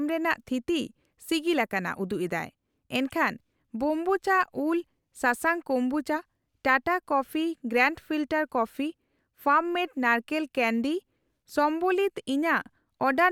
ᱨᱮᱱᱟᱜ ᱛᱷᱤᱛᱤ ᱥᱤᱜᱤᱞᱟᱠᱟᱱᱟ ᱩᱫᱩᱜ ᱮᱫᱟᱭ, ᱮᱱᱠᱷᱟᱱ ᱵᱚᱢᱵᱩᱪᱷᱟ ᱩᱞ ᱥᱟᱥᱟᱝ ᱠᱚᱢᱵᱩᱪᱟ, Tata coffee grand filter coffee farm made ᱱᱟᱲᱠᱳᱞ ᱠᱟᱱᱰᱤ ᱥᱚᱢᱵᱚᱞᱤᱛᱚ ᱤᱧᱟᱜ ᱚᱰᱟᱨ